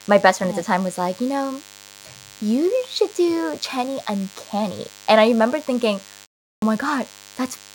my best friend yeah. at the uh-huh. time was like, you know, you should do Channy Uncanny. And I remember thinking, my God, that's